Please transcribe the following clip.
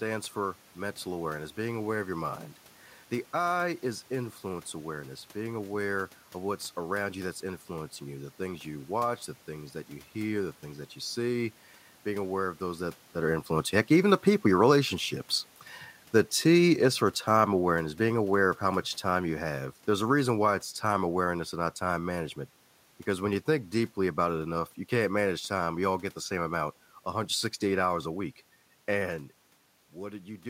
stands for mental awareness, being aware of your mind. The I is influence awareness, being aware of what's around you that's influencing you, the things you watch, the things that you hear, the things that you see, being aware of those that, that are influencing. Heck, even the people, your relationships. The T is for time awareness, being aware of how much time you have. There's a reason why it's time awareness and not time management, because when you think deeply about it enough, you can't manage time. We all get the same amount, 168 hours a week. And what did you do